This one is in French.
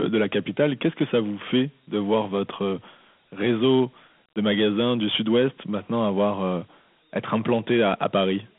la capitale. Qu'est-ce que ça vous fait de voir votre euh, réseau de magasins du Sud-Ouest maintenant avoir être implanté à, Paris